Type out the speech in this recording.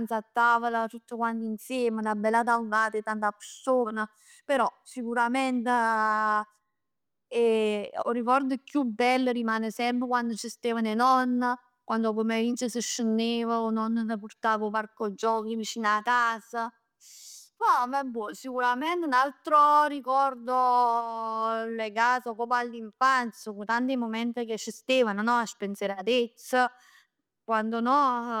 a tavola, tutt quant insieme, 'na bella tavulat 'e tanta persone. Però sicurament 'o ricordo chiù bello rimane semp quando c' steven 'e nonn. Quando 'o pomeriggio s' scennev e 'o nonno t' purtav 'o parco giochi vicino 'a cas. Poi vabbuò, sicuramente un altro ricordo legato proprio all'infanzia, sono tanto 'e mument che ci steven no? 'A spensieratezza, quando no?